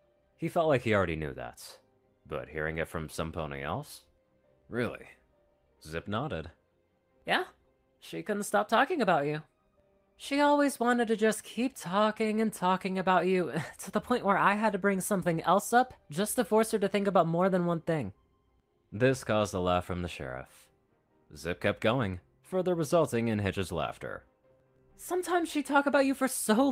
He felt like he already knew that. But hearing it from somepony else? Really? Zipp nodded. Yeah, she couldn't stop talking about you. She always wanted to just keep talking and talking about you, to the point where I had to bring something else up just to force her to think about more than one thing. This caused a laugh from the sheriff. Zipp kept going, further resulting in Hitch's laughter. Sometimes she'd talk about you for so